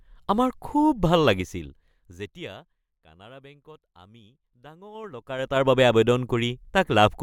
আমাৰ খুব ভাল লাগিছিল যেতিয়া কানাড়া বেংকত আমি ডাঙৰ লকাৰ এটাৰ বাবে আৱেদন কৰি তাক লাভ